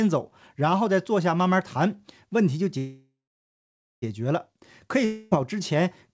走，然后再坐下慢慢谈，问题就解决了。可以考之前